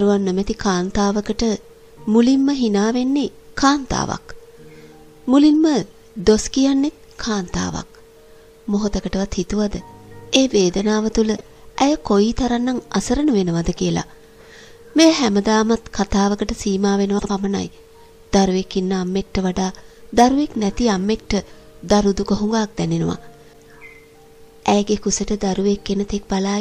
දරුවන් නොමැති කාන්තාවකට මුලින්ම hina වෙන්නේ කාන්තාවක්. මුලින්ම දොස් කියන්නේ කාන්තාවක්. මොහොතකටවත් හිතුවද ඒ වේදනාව තුළ ඇය කොයි තරන්නම් අසරණ වෙනවද කියලා. මේ හැමදාමත් කතාවකට සීමා වෙනවා පමණයි. දරුවෙක් ඉන්න අම්මෙක්ට වඩා දරුවෙක් නැති අම්මෙක්ට දරු දුක හුඟක් දැනෙනවා. ඇයගේ කුසට දරුවෙක් කෙනෙක් බලා